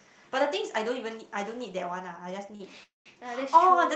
but the thing is I don't even need I don't need that one lah I just need oh the